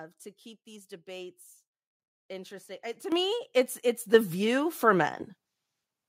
to keep these debates interesting. It, eh, to me, it's it's the view for men.